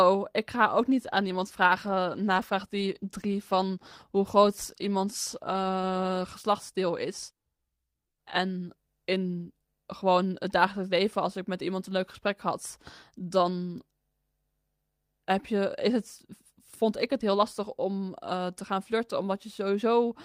ik ga ook niet aan iemand vragen... na vraag 3 van hoe groot iemands eh, geslachtsdeel is. En in gewoon het dagelijks leven, als ik met iemand een leuk gesprek had, dan heb je, is het, vond ik het heel lastig om eh, te gaan flirten, omdat je sowieso